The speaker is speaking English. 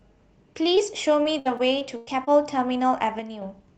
Please Show Me The Way to Keppel Terminal Avenue